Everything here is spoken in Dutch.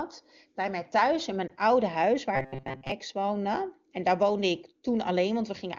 had bij mij thuis in mijn oude huis waar ik met mijn ex woonde. En daar woonde ik toen alleen, want we gingen